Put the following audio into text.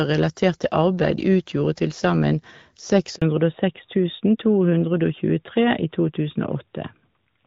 relatert til arbeid utgjorde tilsammen 606.223 i 2008.